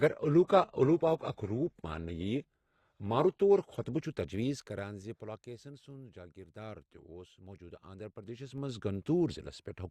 اگر الوُکا الوُپا ہُک اکھ روُپ مانٛنہٕ ییہ، ماروتوُرا خۄطبہٕ چھُ تجویز کران زِ پُلاکیسن سُنٛد جٲگیردار تہِ اوس موُجُودٕ آندھر پردیشس منز گُنٹوُر ضِلس پیٹھ